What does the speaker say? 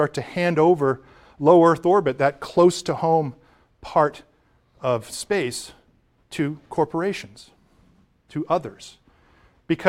to hand over low Earth orbit, that close to home part of space, to corporations, to others.